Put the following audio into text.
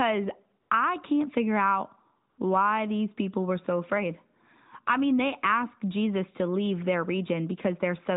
because I can't figure out why these people were so afraid. I mean, they asked Jesus to leave their region because they're so